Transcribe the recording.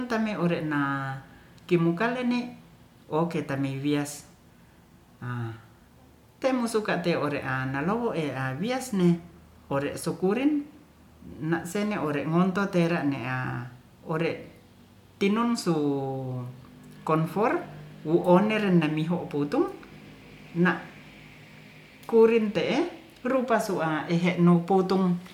tame ore na kimukalene oke tamiwias temmusuk te o re a nalowo e wias ne ore sukurin na sene ore ngonto tera nea ore tinum su konfor wu oner namiho putung na kurin te e rupa sua ihe nu putung